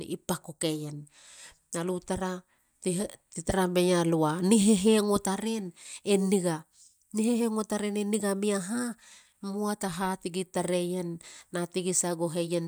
i pakokeien. Ni hehengoo taren e niga. Ni hehengo taren e niga meie ha. e moata haa tigi tareien na tigi sagoheien